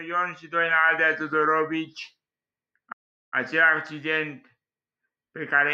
Ion și Doina Aldea Tudorovici, acel accident pe care